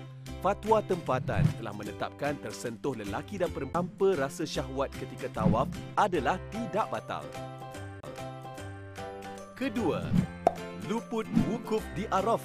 Fatwa tempatan telah menetapkan tersentuh lelaki dan perempuan tanpa rasa syahwat ketika tawaf adalah tidak batal. Kedua, luput wukuf di